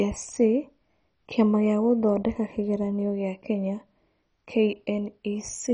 (TSC), Kĩama gĩa gũthondeka kĩgeranio gĩa Kenya (KNEC).